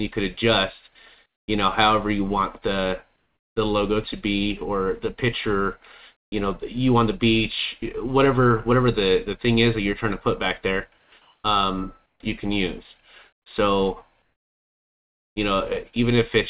you could adjust, you know, however you want the, the logo to be or the picture, you know you on the beach whatever whatever the the thing is that you're trying to put back there um you can use so you know even if it's